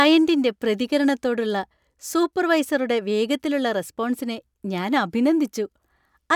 ക്ലയന്‍റിന്‍റെ പ്രതികരണത്തോടുള്ള സൂപ്പർവൈസറുടെ വേഗത്തിലുള്ള റെസ്പോൺസിനെ ഞാൻ അഭിനന്ദിച്ചു,